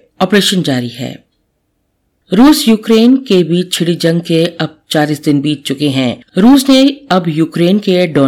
operation जारी है रूस यूक्रेन के बीच छिड़ी जंग के अब चालीस दिन बीत चुके हैं रूस ने अब यूक्रेन के